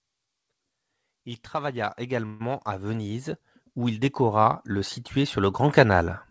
Il travailla également à Venise, où il décora le situé sur le Grand Canal.